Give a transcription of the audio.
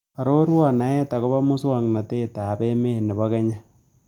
Aroruon naet ago po musogetap emet ne po kenya